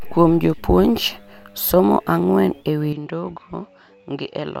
Kuom jopuonj, somo ang'wen e wi ndogo gi e